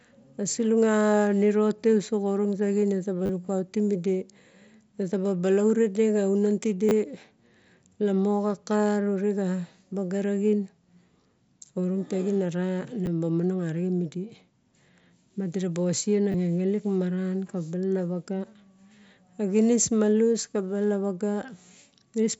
xusulaga neroto uso ga horotagine taba lukatem edi xnitabu balure dei a xunun tide lamoga kar hure ga vagarine horotagin na momonog arigen mede ma deraba osena cecelek marn ka loalanviga, genismalos ka balanviga